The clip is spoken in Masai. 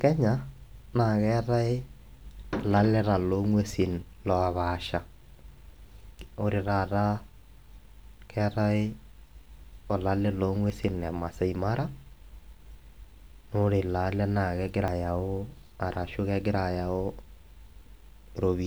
lekenya na keetae laleta longwesin lopaasha ore taata keetae olale longwesi le masaai mara ore ilo alale na kegira ayau ashu kegira ayau